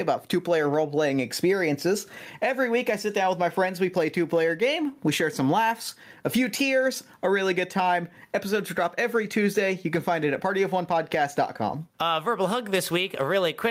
about two player role playing experiences. Every week, I sit down with my friends, we play a two player game, we share some laughs, a few tears, a really good time. Episodes drop every Tuesday. You can find it at partyofonepodcast.com. Uh, verbal hug this week, a really quick